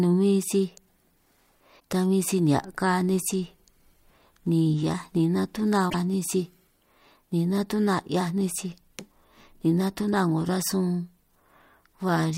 kanumin sij ta bin si nihia' ka nej sij, ni hiaj ni natuna nej sij ni natuna 'hiaj nej sij ni natuna 'ngo rasun ba